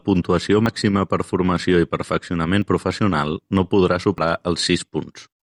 puntuació màxima per formació i perfeccionament professional no podrà superar els sis punts.